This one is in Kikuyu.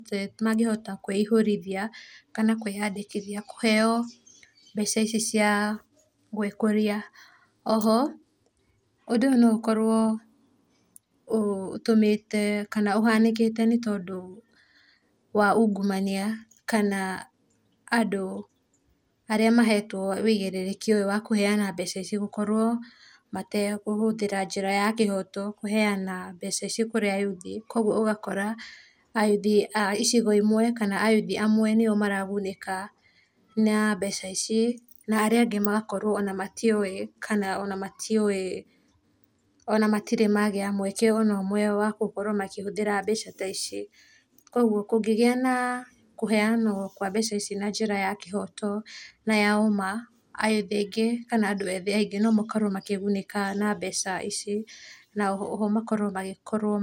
mangĩhota kwĩihũrĩria kana kwĩyandĩkithia kũheyo mbeca ici cia gwĩkũria. Oho ũndũ ũyũ no ũkorwo ũtũmĩte kana ũhanĩkĩte nĩ tondũ wa ungumania kana andũ arĩa mahetwo wĩigĩrĩrĩki ũyũ wa kũheyana mbeca ici gũkorwo matekũhũthĩra njĩra ya kĩhoto kũheyana mbeca ici kũrĩ ayuthi, koguo ũgakora ayuthi a icigo imwe kana ayuthi amwe nĩo maragunĩka na mbeca ici na arĩa angĩ magakorwo ona matiũĩ kana ona matirĩ magĩa mweke ona ũmwe wa gũkorwo makĩhũthĩra mbeca ta ici. Koguo kũngĩgĩa na kũheyanwo kwa mbeca ici na njĩra ya kĩhoto na ya ũma ayuthi aingĩ kana andũ ethĩ aingĩ no makorwo makĩgunĩka na mbeca ici na oho makorwo magĩkorwo